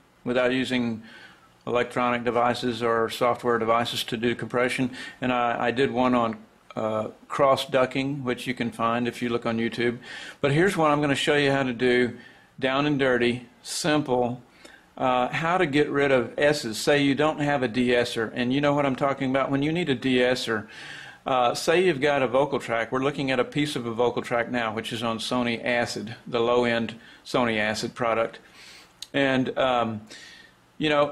without using electronic devices or software devices to do compression. And I, I did one on uh, cross ducking, which you can find if you look on YouTube. But here's what I'm going to show you how to do down and dirty, simple, uh, how to get rid of S's. Say you don't have a de-esser, and you know what I'm talking about. When you need a de-esser, uh, say you've got a vocal track. We're looking at a piece of a vocal track now, which is on Sony Acid, the low-end Sony Acid product. And, um, you know,